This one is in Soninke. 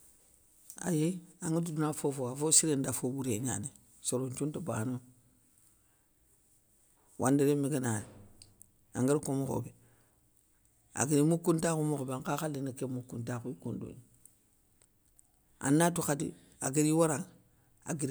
ayi anŋatou douna fofo afo siré nda fo bouré gnanéy, soro nthiou nta banono. Wandi rémé gana ri, angar ko mokho bé aguégni moukountakhou mokhobé ankha khalé ni kén moukoun ntakhouye koundou gna, ana toukhadi agari waranŋa, aguiri